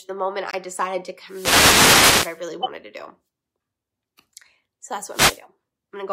the moment I decided to commit to doing what I really wanted to do. So that's what I'm gonna do. I'm gonna go